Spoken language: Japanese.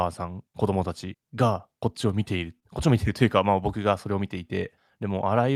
さん、子供たちがこっちを見ている。こっちを見ているというか、まあ僕がそれを見ていて、でもあらゆ